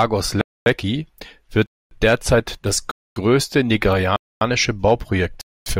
Lagos-Lekki wird derzeit das größte nigerianische Bauprojekt